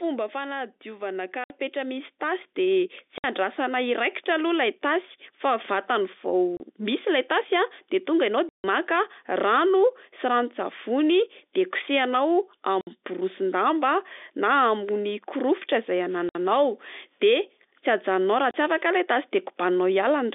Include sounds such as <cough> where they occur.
fomba fana <hesitation> diovana karipetra misy tasy de tsy andrasana iraikitra aloha ilay tasy fa vatany vao <hesitation> misy ilay tasy a de tonga ianao maka rano sy ranon-tsavony de kosehanao amin'ny borosin-damba na amin'ny korofitra izay anananao, de tsy ajanonao raha tsy afaka ilay tasy, de kobaninao iala ny